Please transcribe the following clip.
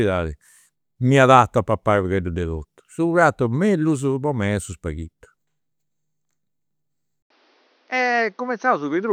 beridadi, m'adatto a papai u' pagheddu de totu. Su pratu mellus po mei est su spaghitu. Cumenzaus cun i'